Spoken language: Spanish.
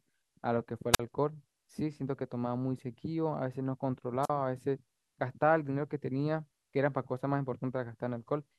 a lo que fue el alcohol, ¿sí? Siento que tomaba muy seguido, a veces no controlaba, a veces gastaba el dinero que tenía, que era para cosas más importantes de gastar en alcohol.